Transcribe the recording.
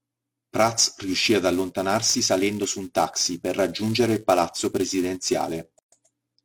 Prats riuscì ad allontanarsi salendo su un taxi per raggiungere il palazzo presidenziale.